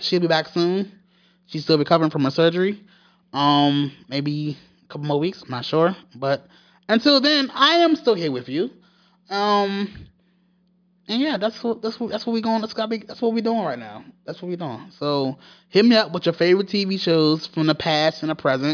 she'll be back soon. She's still recovering from her surgery. Um, maybe a couple more weeks, I'm not sure. But until then, I am still here with you. Um, and yeah, that's what that's what that's what we going. That's got that's what we are doing right now. That's what we are doing. So hit me up with your favorite TV shows from the past and the present,